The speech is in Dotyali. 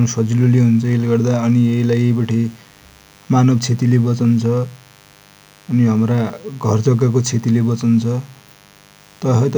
सजिलोले हुन्छ, यै बठे मानव क्षेति ले बचन्छ, अनि हमरा घर जग्गा को क्षेति ले बचन्छ। तसै